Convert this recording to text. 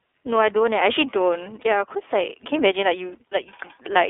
no I don't eh I actually don't yeah cause like can you imagine like you like like